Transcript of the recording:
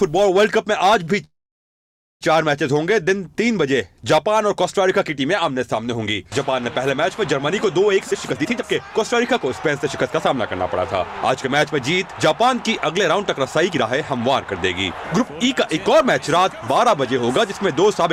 football world cup में आज भी चार मैचेस होंगे दिन तीन बजे जापान और कोस्टारिका की टीमें आमने सामने होंगी जापान ने पहले मैच में जर्मनी को दो एक से शिकस्त दी थी जबकि कोस्टारिका को स्पेन से शिकस्त का सामना करना पड़ा था आज के मैच में जीत जापान की अगले राउंड तक रसाई की राह हमवार कर देगी ग्रुप ई का एक और मैच रात बारह बजे होगा जिसमे दो सबक